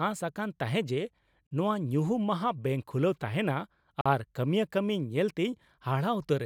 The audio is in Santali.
ᱟᱥ ᱟᱠᱟᱱ ᱛᱟᱦᱮᱸ ᱡᱮ ᱱᱚᱶᱟ ᱧᱩᱦᱩᱢ ᱢᱟᱦᱟ ᱵᱮᱝᱠ ᱠᱷᱩᱞᱟᱹᱣ ᱛᱟᱦᱮᱱᱟ ᱟᱨ ᱠᱟᱹᱢᱤᱭᱟᱹ ᱠᱟᱹᱢᱤ ᱧᱮᱞ ᱛᱤᱧ ᱦᱟᱦᱟᱲᱟᱜ ᱩᱛᱟᱹᱨ